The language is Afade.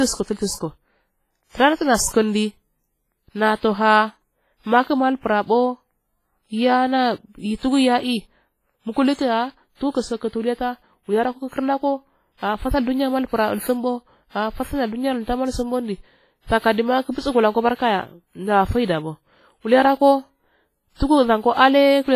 fuskoh fultukoh turandi turaslandi natoha maku pal courahoo yanayi yi fuguyaii mukulikiya tukusgu fukeelatsa wuleyaraka kur nakoh ahh fasaldo yematuroko isinbbo ahh fasal nyado nyelsumbo ahh faral udo yamal isunbbondi sakadem akubutse gullo barkaya nyira faidamo wulerakoh hagowanko alee